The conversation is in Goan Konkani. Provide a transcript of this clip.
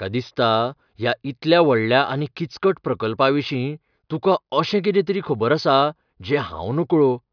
दिसता ह्या इतल्या व्हडल्या आनी किचकट प्रकल्पाविशीं तुका अशें कितें तरी खबर आसा, जें हांव नकळो.